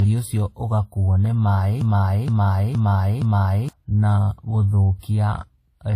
tĩri ũcio ũgakuo nĩ maĩ, na gũthũkia